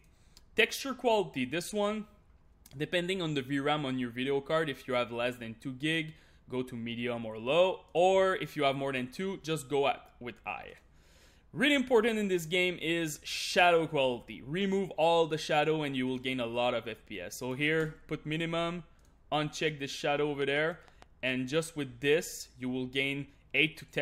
Texture quality, this one, Depending on the VRAM on your video card, if you have less than 2 gig, go to medium or low, or if you have more than 2, just go at with high. Really important in this game is shadow quality. Remove all the shadow and you will gain a lot of FPS. So here, put minimum, uncheck the shadow over there, and just with this, you will gain 8 to 10